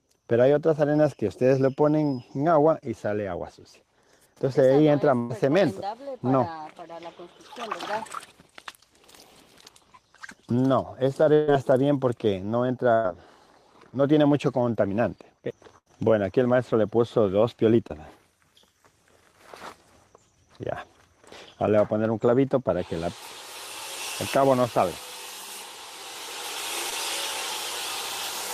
Pero hay otras arenas que ustedes le ponen en agua y sale agua sucia. Entonces ahí entra más cemento. no. No, esta arena está bien porque no entra, no tiene mucho contaminante. Bueno, aquí el maestro le puso dos piolitas. Ya. Ahora le voy a poner un clavito para que la, el cabo no salga.